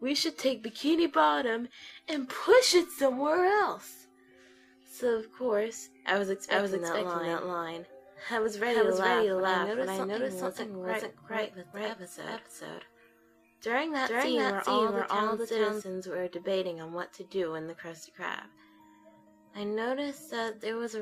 We should take Bikini Bottom and push it somewhere else. So, of course, I was expecting that line. I was ready to laugh when I noticed something wasn't quite right with the episode. During that scene where all the town citizens were debating on what to do in the Krusty Krab, I noticed that there was a